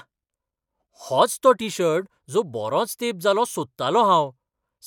होच तो T shirt जो बरोच तेंप जालो सोदतालों हांव.